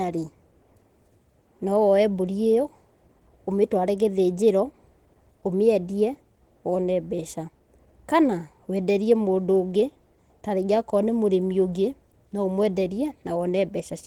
no woe mbũri ĩyo, ũmĩtware gĩthinjĩro, ũmĩendie, wone mbeca. Kana, wenderie mũndũ ũngĩ, tarĩngĩ akorwo nĩ mũrĩmi ũngĩ no ũmwenderie, na wone mbeca